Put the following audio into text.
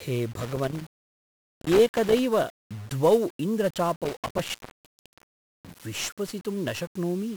हे एकदैव द्वौ इन्द्रचापौ विश्वसितुं न शक्नोमि।